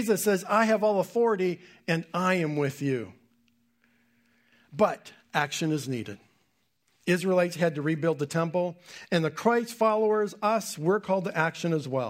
Jesus says, I have all authority and I am with you. But action is needed. Israelites had to rebuild the temple, and the Christ followers, us, we're called to action as well.